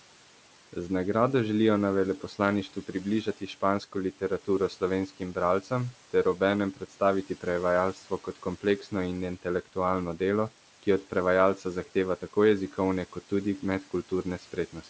Z nagrado želijo na veleposlaništvu približati špansko literature slovenskim bralcem ter obenem predstaviti prevajalstvo kot kompleksno in intelektualno delo, ki od prevajalca zahteva tako jezikovne kot tudi medkulturne spretnosti.